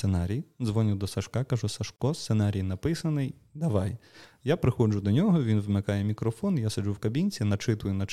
сценарій, дзвоню до Сашка, кажу: Сашко, сценарій написаний, давай. Я приходжу до нього, він вмикає мікрофон, я сиджу в кабінці, начитую,